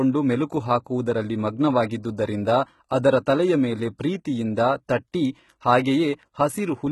ಮೆಲುಕುಹಾಕುವುದರಲ್ಲಿ ಮಗ್ನವಾಗಿದ್ದುದರಿಂದ ಅದರ ತಲೆಯ ಮೇಲೆ ಪ್ರೀತಿಯಿಂದ ತಟ್ಟಿ ಹಾಗೆಯೇ ಹಸಿರು